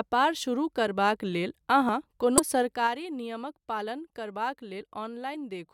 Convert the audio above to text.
व्यापार शुरू करबाक लेल अहाँ कोनो सरकारी नियमक पालन करबाक लेल ऑनलाइन देखू।